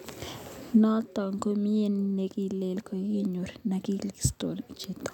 Notok ko mioni ne kilen ka kinyor, ma ne kikisiktoi chito.